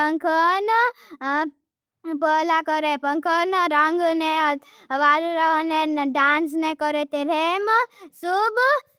पंखोन पोला करे। पंखोन रंग करे ते थेम सुब